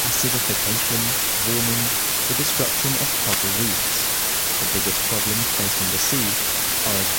Acidification, warming, the destruction of coral reefs. The biggest problems facing the sea are as